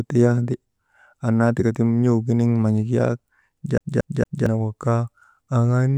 teyaandi. Annaa tikati n̰uginiŋ man̰ik yaak nak wak kaa aŋaa